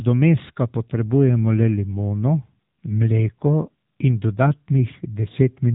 nadomestka potrebujemo le limono, mleko in dodatnih deset